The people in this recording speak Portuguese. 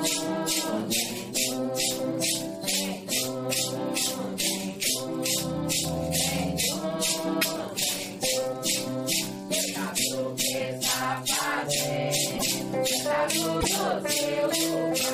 seu